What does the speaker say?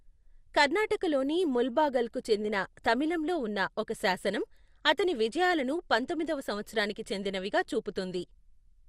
కర్నాటకలోని ముల్బాగల్కు చెందిన తమిళంలో ఉన్న ఒక శాసనం అతని విజయాలను పంతొమ్మిదవ సంవత్సరానికి చెందినవిగా చూపుతుంది.